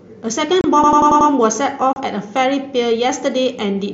a second bomb was set off at a ferry pier yesterday and did